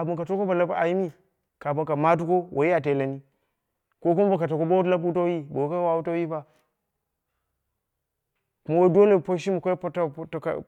kapin koi tako ka lab ayimi, kapinm ka matiko woiyi a teleni ko kuma boko tako bo lau teleni ko kuma boko tako bo lau wutawi bo woi ka wa wutawi fa woi dole por shimi kai porta porta kai